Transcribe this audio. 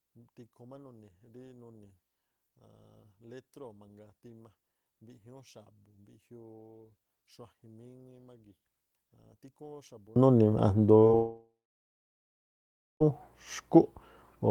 tikhuun má nuni̱ rí nuni̱ létróo̱ mangaa tima mbiꞌjñúú x̱abu̱, mbiꞌjiuu xuajin míŋuíí má gii̱. Tikhuun xa̱bu̱ nuni̱ a̱njdo̱o xkúꞌ